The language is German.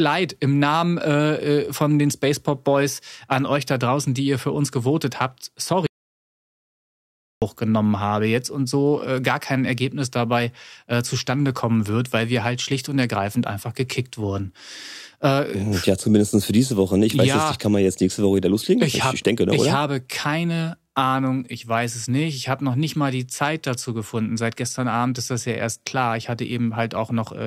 leid, im Namen äh, äh, von den Space Pop Boys an euch da draußen, die ihr für uns gewotet habt. Sorry, Anspruch genommen habe jetzt und so äh, gar kein Ergebnis dabei äh, zu zustande kommen wird, weil wir halt schlicht und ergreifend einfach gekickt wurden. Äh, hm, ja, zumindest für diese Woche. Ne? Ich weiß ja, jetzt nicht, kann man jetzt nächste Woche wieder loslegen? Ich, hab, ich, denke, ne, ich habe keine Ahnung, ich weiß es nicht. Ich habe noch nicht mal die Zeit dazu gefunden. Seit gestern Abend ist das ja erst klar. Ich hatte eben halt auch noch